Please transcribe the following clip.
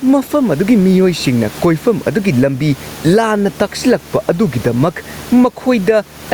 ꯃꯐꯝ ꯑꯗꯨꯒꯤ ꯃꯤꯑꯣꯏꯁꯤꯡꯅ ꯀꯣꯏꯐꯝ ꯑꯗꯨꯒꯤ ꯂꯝꯕꯤ ꯂꯥꯟꯅ ꯇꯥꯛꯁꯤꯜꯂꯛꯄ ꯑꯗꯨꯒꯤꯗꯃꯛ ꯃꯈꯣꯏꯗ